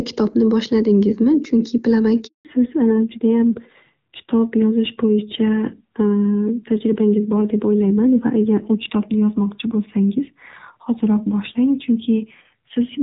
kitobni boshladingizmi. Chunki bilaman siz judayam kitob yozish bo'yicha tajribangiz bor deb o'ylayman. Va agar bu kitobni yozmoqchi bo'lsangiz hoziroq boshlang. Chunki siz